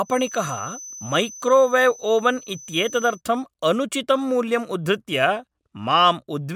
आपणिकः microwave oven इत्येतदर्थम् अनुचितं मूल्यं उद्धृत्य मां